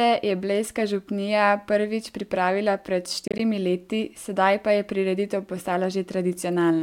je blejska župnija prvič pripravila pred štirimi leti, sedaj pa je prireditev postala že tradicionalna.